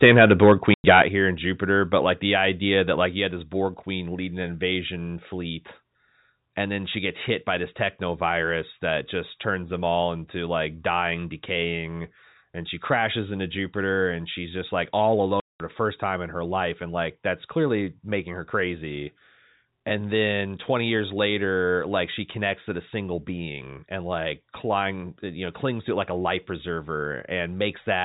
how the Borg Queen got here in Jupiter, but like the idea that like you had this Borg Queen leading an invasion fleet, and then she gets hit by this techno virus that just turns them all into like dying, decaying, and she crashes into Jupiter, and she's just like all alone the first time in her life, and like that's clearly making her crazy and then 20 years later like she connects to a single being and like clung, you know clings to it like a life preserver and makes that